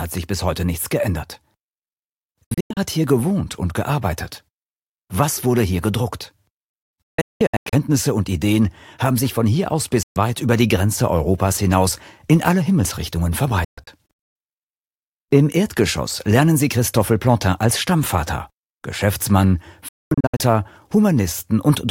hat sich bis heute nichts geändert. Wer hat hier gewohnt und gearbeitet? Was wurde hier gedruckt? Welche Erkenntnisse und Ideen haben sich von hier aus bis weit über die Grenze Europas hinaus in alle Himmelsrichtungen verbreitet? Im Erdgeschoss lernen sie Christoffel Plantin als Stammvater, Geschäftsmann, Firmenleiter, Humanisten und